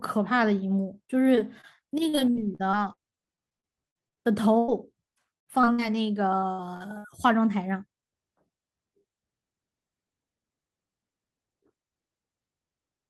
可怕的一幕，就是那个女的的头放在那个化妆台上，